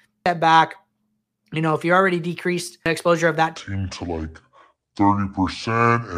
step back. You know, if you already decreased the exposure of that team to like 30% and